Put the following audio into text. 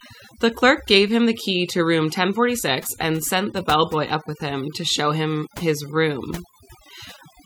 The clerk gave him the key to room 1046 and sent the bellboy up with him to show him his room.